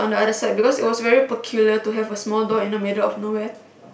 on the other side because it was very peculiar to have a small door in the middle of nowhere